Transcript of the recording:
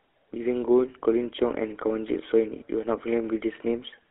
Vivien Goh Colin Cheong and Kanwaljit Soin YOU Are not familiar with These Names